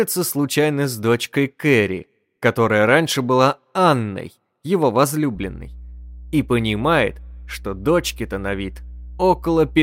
случайно с дочкой Кэрри – которая раньше была Анной, его возлюбленной, и понимает, что дочке-то на вид около